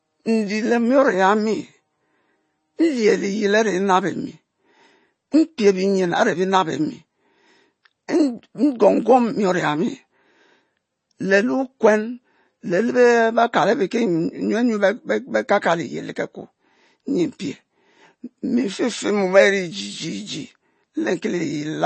nri le miou ehami nlie liyel a're inabemi, mpie binyen a're inab emi nnguoguom mion ehami le lokuen, le le bakal abie ki nyueyue be’ kaka liyel lekekuo nyi mpie, mi nnfefe mom e ti dididi, nlenki liyel